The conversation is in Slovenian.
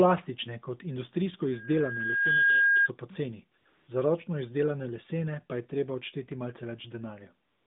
plastične kot industrijsko izdelane lesene deske so poceni, za ročno izdelane lesene pa je treba odšteti malce več denarja.